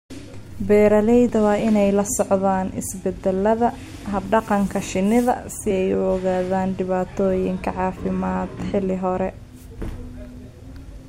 Beeralayda waa in ay la socdaan isbeddelada hab-dhaqanka shinnida si ay u ogaadaan dhibaatooyinka caafimaad xilli hore.